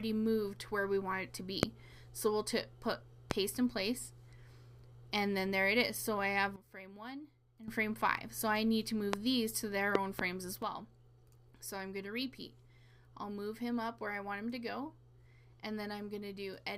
moved to where we want it to be. So we'll put paste in place. And then there it is. So I have a frame one in frame 5. So I need to move these to their own frames as well. So I'm going to repeat. I'll move him up where I want him to go. And then I'm going to do